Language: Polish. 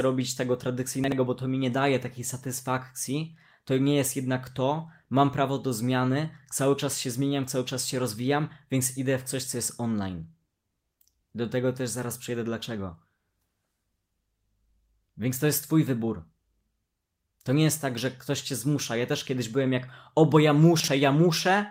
robić tego tradycyjnego, bo to mi nie daje takiej satysfakcji. To nie jest jednak to, mam prawo do zmiany, cały czas się zmieniam, cały czas się rozwijam, więc idę w coś, co jest online. Do tego też zaraz przyjdę dlaczego. Więc to jest Twój wybór. To nie jest tak, że ktoś cię zmusza. Ja też kiedyś byłem jak, o bo ja muszę, ja muszę,